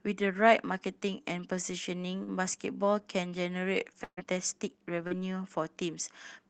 with the right marketing and positioning basketball can generate fantastic revenue for teams